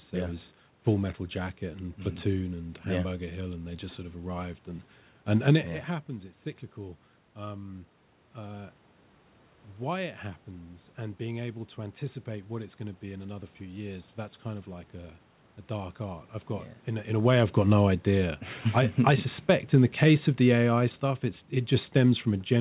There yeah. was Full Metal Jacket and hmm. Platoon mm. and Hamburger yeah. Hill, and they just sort of arrived. And, and, and it, yeah. it happens, it's cyclical. Um, uh, why it happens and being able to anticipate what it's going to be in another few years, that's kind of like a, a dark art. I've got, in, a, in a way, I've got no idea. I, I suspect in the case of the AI stuff, it's, it just stems from a generalized